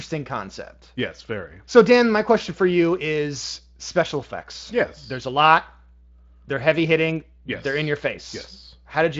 interesting concept. Yes, very. So Dan, my question for you is special effects. Yes. There's a lot. They're heavy hitting. Yes. They're in your face. Yes. How did you